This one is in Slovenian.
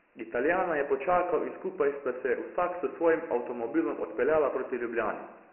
Italijana je počakal in skupaj sta se vsak s svojim avtomobilom odpeljala proti Ljubljani.